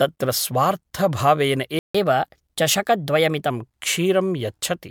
तत्र स्वार्थभावेन एव चषकद्वयमितं क्षीरं यच्छति